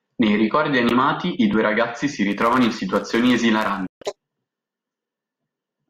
Nei ricordi animati, i due ragazzi si ritrovano in situazioni esilaranti.